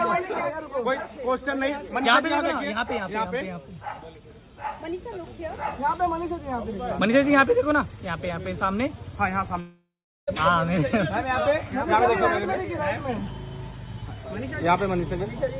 पे कोई क्वेश्चन नहीं यहाँ पे यहाँ पे यहाँ पे मनीषा जी यहाँ पे देखो ना यहाँ पे यहाँ पे सामने हाँ यहाँ सामने हाँ पे यहाँ पे मनीषा जी